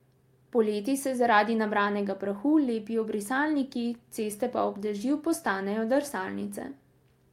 Poleti se zaradi nabranega prahu lepijo brisalniki, ceste pa ob dežju postanejo drsalnice.